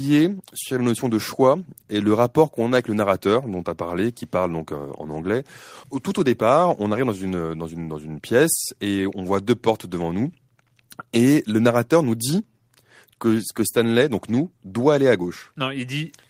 lié sur la notion de choix et le rapport qu'on a avec le narrateur dont tu as parlé, qui parle donc euh, en anglais. Tout au départ, on arrive dans une, dans, une, dans une pièce et on voit deux portes devant nous. Et le narrateur nous dit que, que Stanley, donc nous, doit aller à gauche. Non, il dit